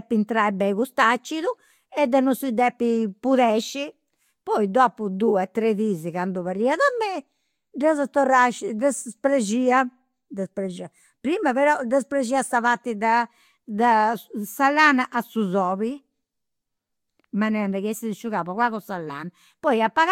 depi intrai beni cust'acidu e de non si depi pudexi. Poi dopu dus tres dìs candu parriat a mei, ddas torrà sciacuai ddas spraxia, ddas spraxia, prima però ddas a sa parti da da sa lana a su soli, in manera chi essi asciugau pagu pagu sa lana, poi a pagu